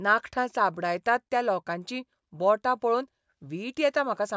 नाखटां चाबडायतात त्या लोकांची बोटां पळोवन वीट येता म्हाका